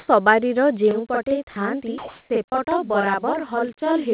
ସବାରିର ଯେଉଁପଟେ ଥା’ନ୍ତି, ସେପଟ ବରାବର୍ ହଲ୍‌ଚଲ୍ ହେଉଥାଏ